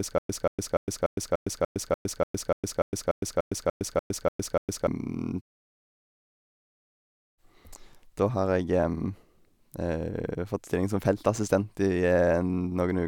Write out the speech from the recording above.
jeg Da har jeg fått stilling som feltassistent i noen